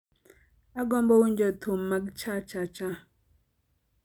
Agombo winjo thum mag chachacha